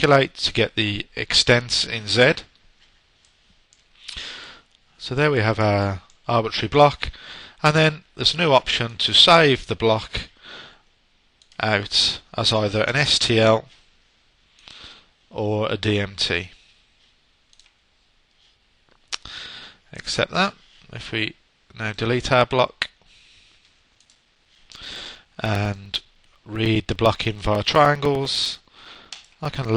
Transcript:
to get the extents in Z. So there we have our arbitrary block and then there's a new option to save the block out as either an STL or a DMT. Accept that. If we now delete our block and read the block in via triangles, I can